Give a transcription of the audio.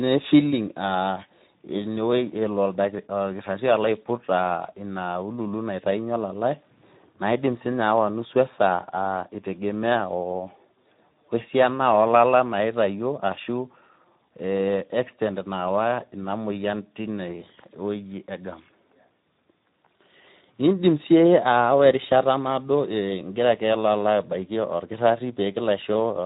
filling nalo oldakitari aiput tenkitaunye olalae naidim sinye ayawa esaa aa itegemea esiana olala oitawuo tinewueji egam indim si ayawa erishata naado ingira alo anaki orkirari kingira alo aisho